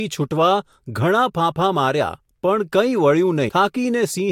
છૂટવાં, ઘણાં ફાંફા માર્યાં, પણ કંઈ વળ્યું નહિ થાકીને સિંહે